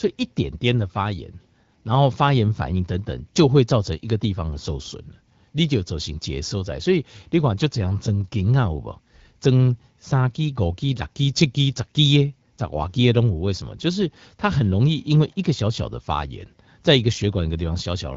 所以一点点的发炎，然后发炎反应等等，就会造成一个地方的受损了，你就走心结受灾。所以你管就这样增筋啊有无？增三肌、五肌、六肌、七肌、十肌耶十瓦鸡的动物为什么？就是它很容易因为一个小小的发炎，在一个血管一个地方小小的